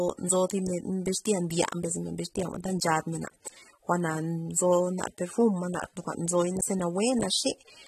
nzo thib net bixtya ndya mbes men ta nchad mena jwa'na nzo nar perfuma' nar jwa'n nzoy ze nawue naxe